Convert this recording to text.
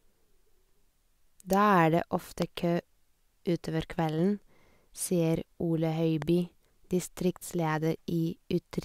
Da er det ofte kø utover kvelden, sier Ole Høiby, distriktsleder i